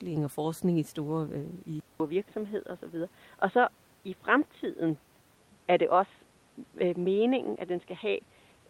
og forskning i store, øh, i store virksomheder osv. Og så i fremtiden er det også øh, meningen, at den skal have en meget